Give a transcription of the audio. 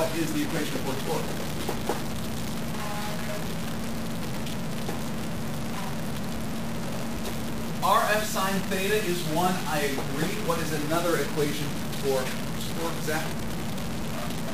what is the equation for torque? RF sine theta is one, I agree. What is another equation for torque, Zach?